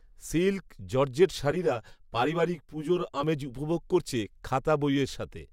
silk, georgette শাড়িরা পারিবারিক পুজোর আমেজ উপভোগ করছে খাতা, বইয়ের সাথে